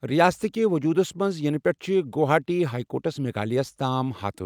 رِیاستہٕ كہِ وجوٗدس منز یِنہٕ پیٹھیہ چھٗ گوہاٹی ہایہ كوٹس میگھالیہس تام حاتہٕ